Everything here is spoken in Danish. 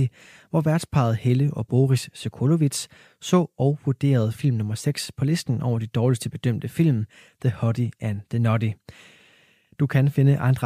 Hvor værtsparet Helle og Boris Sokolovits så og vurderede film nummer 6 på listen over de dårligste bedømte film, The Hottie and the Naughty. Du kan finde andre